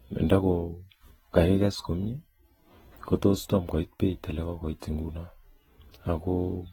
nda ko kakiges komie kotos tom koit beit olon ago